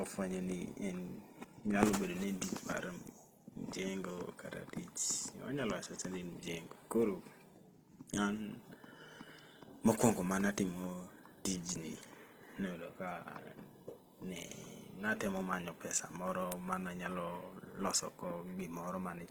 wafwenyo ni en nyalo bedo ni en tich mar mjengo kata tich, wanyalo wacha wacha ni en mjengo. Koro an mokwongo manatimo tijni noyudo ka ne natemo manyo pesa moro mananyalo losogo gimoro mane